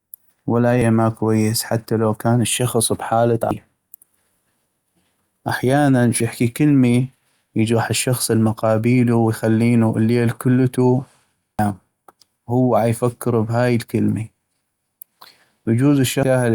ولا شي ما كويس حتى لو كان الشخص بحالة عصبي ، أحياناً يحكي كلمي يجغح الشخص المقابيلو ويخلينو الليل كلتو ينام وهو عيفكر بهاي الكلمي ، ويجوز الشخص حكاها